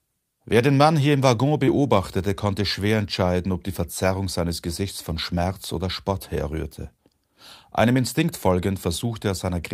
Wer den Mann hier im Waggon beobachtete, konnte schwer entscheiden, ob die Verzerrung seines Gesichts von Schmerz oder Spott herrührte. Einem Instinkt folgend versuchte er seiner